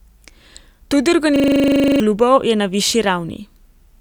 Tudi organizacija klubov je na višji ravni.